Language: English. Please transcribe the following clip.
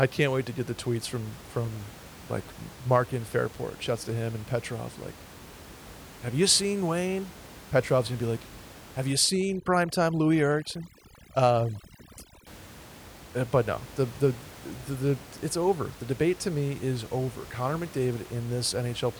I can't wait to get the tweets from from like Martin Fairport shouts to him and Petrov, like, have you seen Wayne? Petrov's gonna be like, have you seen primetime Louis Erickson? Um, uh, but no, the, the, the the it's over. The debate to me is over. Connor McDavid in this NHL